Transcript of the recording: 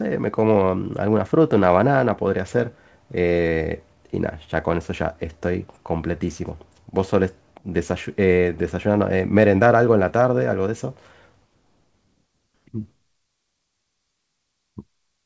sé, me como mm, alguna fruta, una banana, podría ser, eh, y nada, ya con eso ya estoy completísimo. ¿Vos solés desayu- eh, desayunar, no, eh, merendar algo en la tarde, algo de eso?